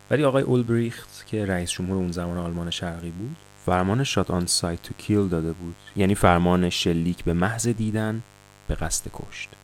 ولی آقای اولبریخت که رئیس جمهور اون زمان آلمان شرقی بود فرمان شات آن سایت تو کیل داده بود یعنی فرمان شلیک به محض دیدن به قصد کشت